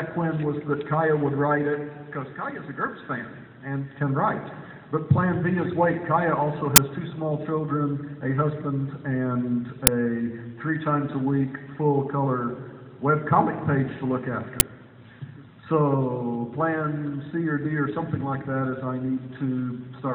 back when was that Kaja would write it because Kaja's a GURPS fan and can write. But plan B is wait, Kaja also has two small children, a husband, and a three times a week full color web comic page to look after. So plan C or D or something like that is I need to start